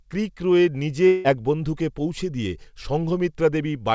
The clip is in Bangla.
ক্রিক রোএ, নিজের, এক বন্ধুকে পৌঁছে দিয়ে, সঙ্ঘমিত্রাদেবী